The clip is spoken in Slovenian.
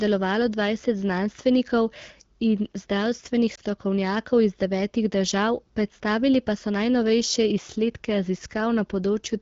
sodelovalo dvajset znanstvenikov in zdravstvenih strokovnjakov iz devetih držav, predstavili pa so najnovejše izsledke raziskav na področju